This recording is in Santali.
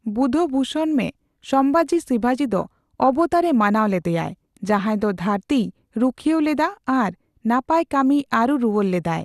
ᱵᱩᱫᱷᱵᱷᱩᱥᱚᱱᱢᱮ, ᱥᱚᱢᱵᱷᱟᱡᱤ ᱥᱤᱵᱟᱡᱤ ᱫᱚ ᱚᱵᱛᱟᱨᱮ ᱢᱟᱱᱟᱣ ᱞᱮᱫᱮᱭᱟᱭ, ᱡᱟᱸᱦᱟᱭ ᱫᱚ ᱫᱷᱟᱹᱨᱛᱤᱭ ᱨᱩᱠᱷᱤᱭᱟᱹᱣ ᱞᱮᱫᱟ ᱟᱨ ᱱᱟᱯᱟᱭ ᱠᱟᱹᱢᱤᱭ ᱟᱹᱨᱩ ᱨᱩᱣᱟᱹᱲ ᱞᱮᱫᱟᱭ ᱾